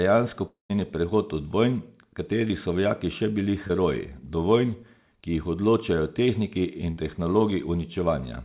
dejansko pomeni prehod od vojn, v katerih so vojaki še bili heroji, do vojn, ki jih odločajo tehniki in tehnologi uničevanja.